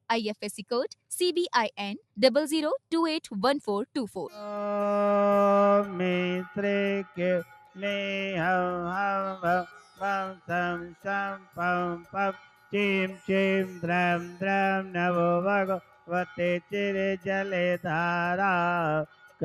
I F S C code C B I N double zero two eight one four two four मित्र के ले हम हम हम सम सम पम पम चीं चीं द्रं द्रं वते भगवते जले धारा